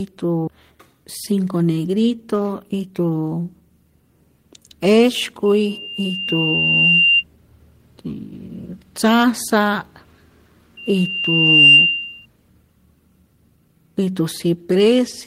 ijtu cinco negrito, ijtu esykuy, ijtu tzajsa', ijtu ijtu cipres,